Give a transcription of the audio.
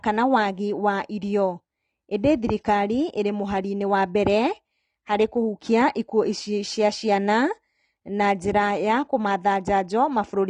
kana wagi wa irio. Ĩndĩ thirikari ĩrĩ mũhari-inĩ wa mbere harĩ kũhukia ikuũ ici cia ciana, na njĩra ya kũmatha njanjo mabũrũri-inĩ